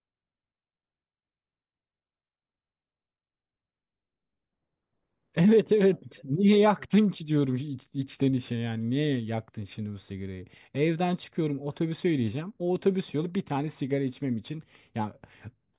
Evet evet. Niye yaktın ki diyorum iç, içten içe yani. Niye yaktın şimdi bu sigarayı? Evden çıkıyorum otobüse yürüyeceğim. O otobüs yolu bir tane sigara içmem için. Ya